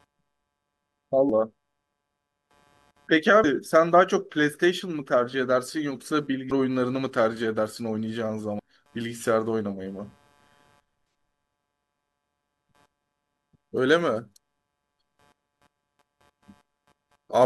Allah Allah. Peki abi sen daha çok PlayStation mı tercih edersin yoksa bilgisayar oyunlarını mı tercih edersin oynayacağın zaman? Bilgisayarda oynamayı mı? Öyle mi? Abi